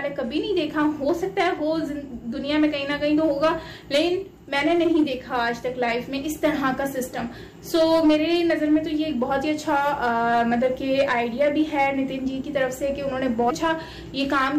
कभी नहीं देखा हो सकता है वो दुनिया में कहीं ना कहीं तो होगा लेकिन मैंने नहीं देखा आज तक लाइफ में इस तरह का सिस्टम सो so, मेरे नज़र में तो ये एक बहुत ही अच्छा आ, मतलब कि आइडिया भी है नितिन जी की तरफ से कि उन्होंने बहुत अच्छा ये काम